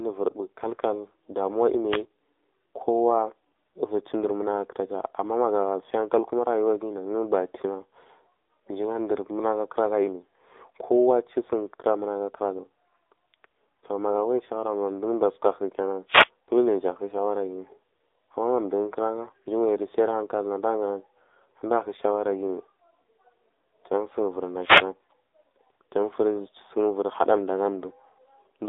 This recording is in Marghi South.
ivuribu kalkal dumuwa aiyimai kowa ivuri chudur munagu akuraja ama magu afiya haḵal kuma rayuwagu batna mjigu adur munagu arkuragu aiyi kowa chusung kura munagu arkuragu toh magu woyi shawara sukahu kina doli najahu shawaraguyi ama mdugu kuraga mji wayi salri hakal mjiwayi aiyi angamas andahu shawaraguyimai jan suguvurnakina jan suguvuri haɗa mɗu aga mdu